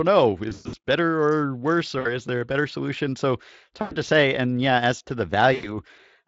know, is this better or worse, or is there a better solution? So it's to say. And yeah, as to the value,